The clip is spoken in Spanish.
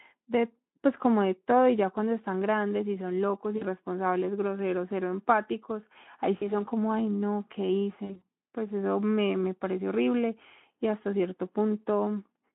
de, pues como de todo y ya cuando están grandes y son locos, irresponsables, groseros, cero empáticos, ahí son como, ay no, ¿qué hice? Pues eso me, me parece horrible y hasta cierto punto.